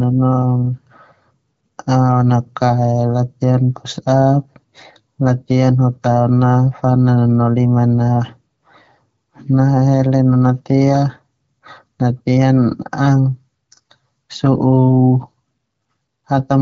nanong aon a kae. Latihan push up latihan ho tao na fanan no liman a berotot. Latihan so'u